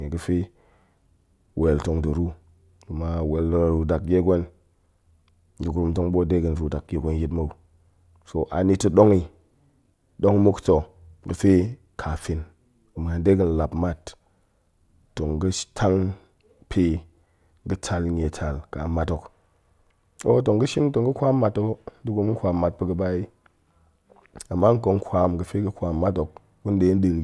nie fe wel tong da̱ ruu, kuma wel la ruu daknie gwen, da̱ gurum tong ɓoot ga̱ ruu daknie gwen yit mou, so anita̱ ɗong i, ɗong muk ta̱ ga̱ fe kafin ga̱ ma̱an de ga̱n lap mat, tong ga̱ tang pe ga̱ tal nie tal ƙa mat hok. o tong ga̱ shin, tong ga̱ kwam mat hok ta̱ o, nda̱ gurum tong kwam mat pa̱ga̱ ba ai, ama ƙong kwam ga̱ fe ga̱ kwam mat hok gun ɗe nɗin